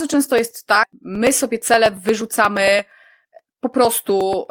często jest tak, my sobie cele wyrzucamy po prostu,